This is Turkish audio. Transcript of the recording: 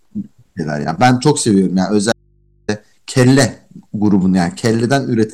şeyler yani ben çok seviyorum yani özellikle işte kelle grubunu yani kelleden üretilen